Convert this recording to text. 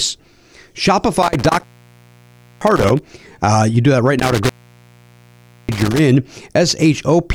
Shopify.com Uh, you do that right in. S H O P